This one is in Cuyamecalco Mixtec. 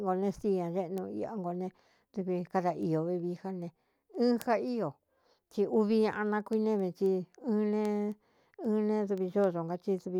ngo ne stii ña géꞌnu iꞌa ngo ne dɨvi kada iō vivií já ne ɨɨn ja ío tsi uvi ñaꞌ nakuinéve tsi ɨn ee ɨn ne dɨvi zódo nga ti dɨvi